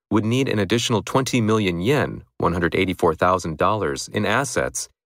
would need an additional 20 million yen, $184,000, in assets